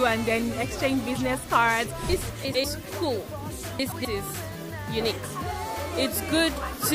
and then exchange business cards. It's it's cool. This is unique it's good